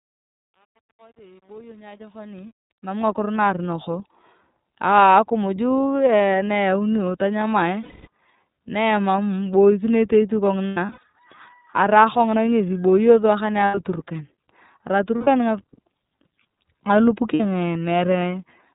akop kothi iboyo niajokom mam ngakiro naaronoko aaa akimu na eyaunio tanyamae nae mam kiboikinetee tu kongina arau kongina ngethi iboyoo thuwa kane aloturkan erai turkan ngolup keng mere